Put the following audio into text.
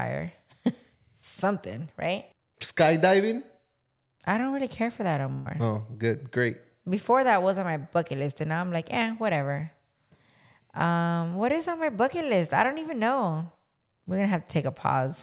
retire something, right? Skydiving? I don't really care for that anymore. Oh, good. Great. Before that was on my bucket list, and now I'm like, eh, whatever. Um, what is on my bucket list? I don't even know. We're gonna have to take a pause.